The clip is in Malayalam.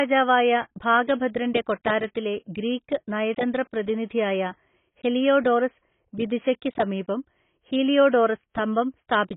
ശുംഗരാജാവായ ഭാഗഭദ്രന്റെ കൊട്ടാരത്തിലെ ഗ്രീക്ക് നയതന്ത്ര പ്രതിനിധിയായ ഹെലിയോഡോറസ് വിദിശയ്ക്ക് സമീപം ഹീലിയോഡോറസ് സ്തംഭം സ്ഥാപിച്ചു.